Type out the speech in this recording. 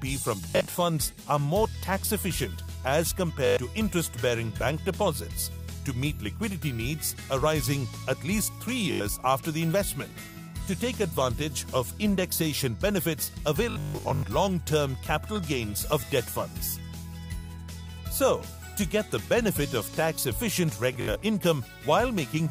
from debt funds are more tax efficient as compared to interest-bearing bank deposits to meet liquidity needs arising at least three years after the investment. To take advantage of indexation benefits available on long-term capital gains of debt funds. So, to get the benefit of tax-efficient regular income while making